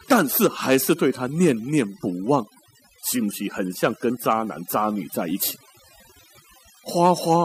但是还是对他念念不忘。是不是很像跟渣男渣女在一起？花花